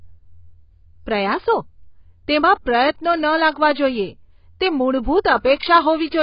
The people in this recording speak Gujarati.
પ્રયાસો? તેમાં પ્રયત્નો ન લાગવા જોઈએ, તે મૂળભૂત અપેક્ષા હોવી